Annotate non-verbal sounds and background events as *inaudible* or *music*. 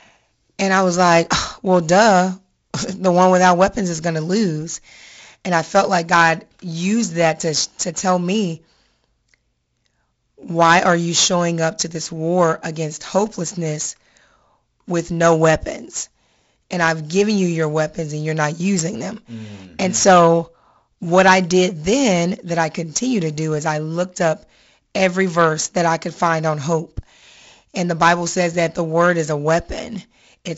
and i was like well duh *laughs* the one without weapons is going to lose and I felt like God used that to, to tell me, why are you showing up to this war against hopelessness with no weapons? And I've given you your weapons and you're not using them. Mm-hmm. And so, what I did then that I continue to do is I looked up every verse that I could find on hope. And the Bible says that the word is a weapon. It's